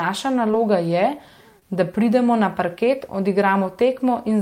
Naša naloga je, da pridemo na parket, odigramo tekmo in